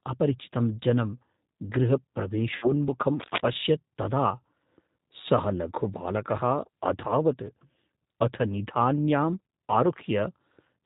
अपरिचितं जनं गृहप्रवेशोन्मुखम् अपश्यत् तदा सः लघु बालकः अधावत्, अथ निधान्याम् आरुह्य